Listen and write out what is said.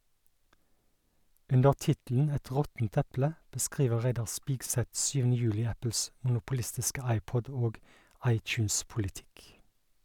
Under tittelen "Et råttent eple" beskriver Reidar Spigseth 7. juli Apples monopolistiske iPod- og iTunes-politikk.